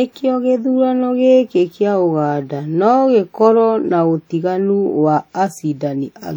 kĩo, gĩthurano gĩkĩ kĩa Ũganda no gĩkoro na ũtiganu wa acindani